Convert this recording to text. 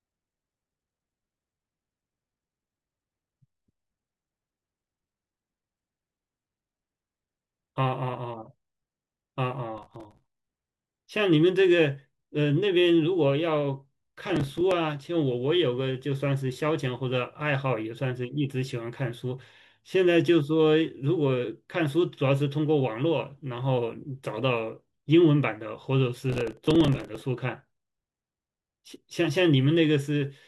啊啊啊啊啊！啊像你们这个呃那边如果要看书啊，像我我有个就算是消遣或者爱好，也算是一直喜欢看书。现在就说如果看书主要是通过网络，然后找到英文版的或者是中文版的书看。像像像你们那个是